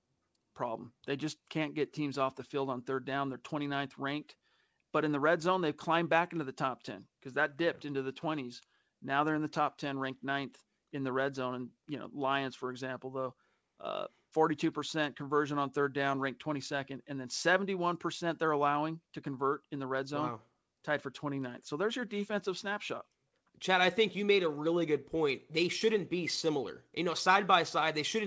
problem. They just can't get teams off the field on third down. They're 29th ranked, but in the red zone, they've climbed back into the top 10 because that dipped into the 20s. Now they're in the top 10, ranked ninth in the red zone. And, you know, Lions, for example, though, uh, 42% conversion on third down, ranked 22nd, and then 71% they're allowing to convert in the red zone, wow. tied for 29th. So there's your defensive snapshot. Chad, I think you made a really good point. They shouldn't be similar. You know, side by side, they shouldn't